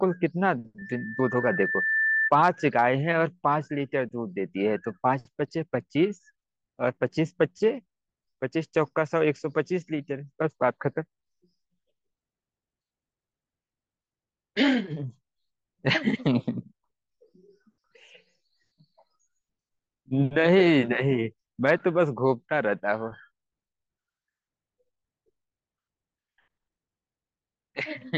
कुल कितना दिन दूध होगा देखो पांच गाय हैं और पांच लीटर दूध देती है तो पांच पच्चे पच्चीस और पच्चीस पच्चे पच्चीस चौका सौ एक सौ पच्चीस लीटर बस बात खत्म नहीं नहीं मैं तो बस घूमता रहता हूँ